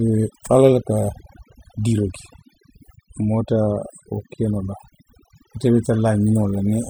Eee ala le ka diiroo ke, moo te wo kee noo la. Ite be tara la a ňiniŋo le la, niŋ